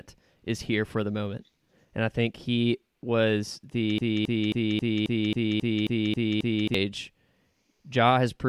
is here for the moment, and I think he was the stage. Ja has